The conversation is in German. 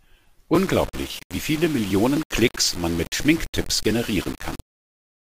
Unglaublich, wie viele Millionen Klicks man mit Schminktipps generieren kann!